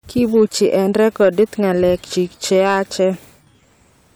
kibuchi Eng' rekodit ng'alek chich che yaachen